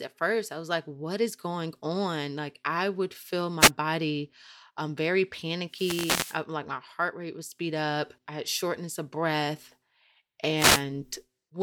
at first. I was like, what is going on? Like, I would feel my body um, very panicky. I, like, my heart rate would speed up. I had shortness of breath. And